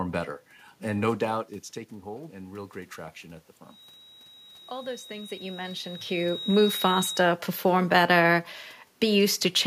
better. And no doubt it's taking hold and real great traction at the firm. All those things that you mentioned, Kew move faster, perform better, be used to